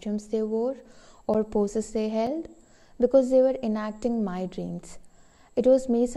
they wore or poses they held because they were enacting my dreams. It was me